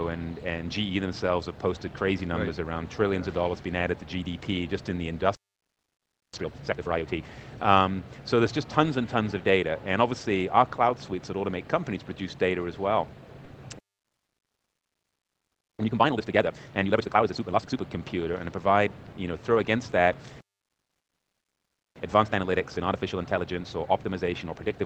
and, and GE themselves have posted crazy numbers right. around trillions yeah. of dollars being added to GDP just in the industrial sector for IoT. Um, so there's just tons and tons of data. And obviously, our cloud suites at Automate companies produce data as well. When you combine all this together, and you leverage the cloud as a super, elastic supercomputer and provide, you know, throw against that advanced analytics and artificial intelligence or optimization or predictive or